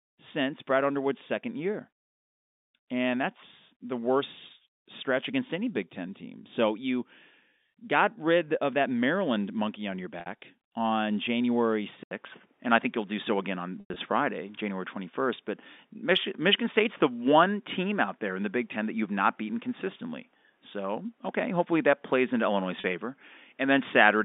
since Brad Underwood's second year. And that's the worst stretch against any Big Ten team. So you got rid of that Maryland monkey on your back on January 6th. And I think you'll do so again on this Friday, January 21st. But Mich- Michigan State's the one team out there in the Big Ten that you've not beaten consistently. So, okay, hopefully that plays into Illinois' favor. And then Saturday,